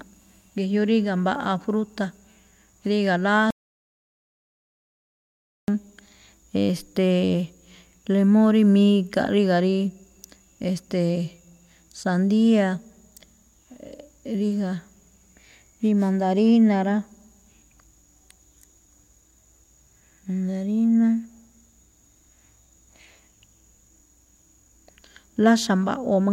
Ge̱jyoꞌ ríga̱ mbaꞌa fruta, ríga̱ láxa̱, e̱ste̱e̱, lemóo rí miga̱ꞌ, ríga̱ rí, e̱ste̱e̱, sandía, ríga̱ rí mandarina rá. láxa̱ mba̱ꞌwo̱